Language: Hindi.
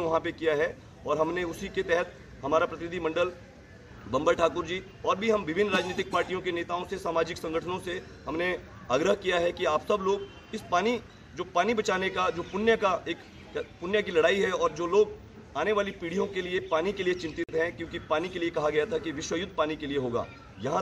वहाँ पे किया है और हमने उसी के तहत हमारा प्रतिनिधिमंडल बम्बर ठाकुर जी और भी हम विभिन्न राजनीतिक पार्टियों के नेताओं से सामाजिक संगठनों से हमने आग्रह किया है कि आप सब लोग इस पानी जो पानी बचाने का जो पुण्य का एक पुण्य की लड़ाई है और जो लोग आने वाली पीढ़ियों के लिए पानी के लिए चिंतित हैं क्योंकि पानी के लिए कहा गया था कि विश्व युद्ध पानी के लिए होगा यहाँ